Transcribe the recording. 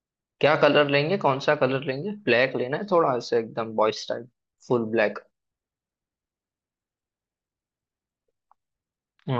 क्या कलर लेंगे कौन सा कलर लेंगे ब्लैक लेना है थोड़ा से एकदम बॉयज टाइप फुल ब्लैक हाँ